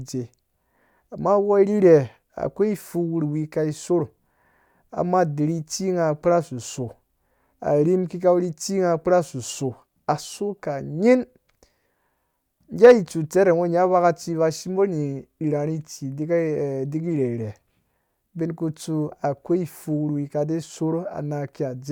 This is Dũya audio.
dze amaa uwɔɔ irherhe akwei fu wurhuwi kai sorh amaderi rhi tsi nga kpura suso aso ka nyin ngeha itsu cere ngo nya angwekaci va shimbo rhi irharht itsi ki rhirhe ubin kutsu akwei fu wurhuwi ka dɛ sorh anan akiya